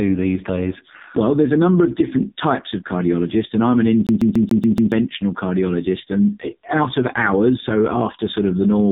do these days? Well, there's a number of different types of cardiologist, and I'm an interventional cardiologist. And eh, out of hours, so after sort of the normal